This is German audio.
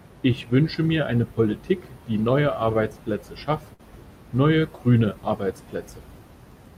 Ich wünsche mir eine Politik, die neue Arbeitsplätze schafft neue grüne Arbeitsplätze.